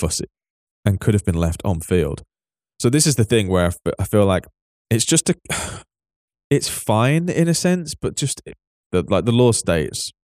fussy." and could have been left on field. So this is the thing where I feel like it's just a, it's fine in a sense, but just eh, the, like the law states,